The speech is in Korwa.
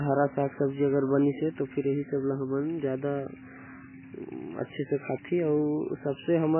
हरा साग सब्जी। खाथि। गांव म हमन